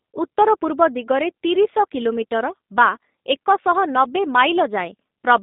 ଉତ୍ତର-ପୂର୍ବ ଦିଗରେ ତିରିଶ କିଲୋମିଟର (ଏକ ଶହ ନବେ ମାଇଲ) ଯାଏଁ